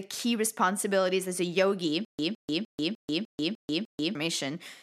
key responsibilities as a yogi transformation?